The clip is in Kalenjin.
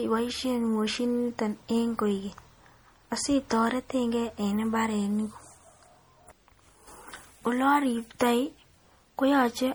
boishen moshinit niton en kogeny asitoretengee en imbarenik kuk. Ole oriptoi koyoche